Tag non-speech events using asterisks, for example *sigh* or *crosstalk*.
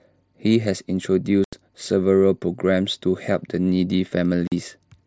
he has introduced several programmes to help the needy families *noise*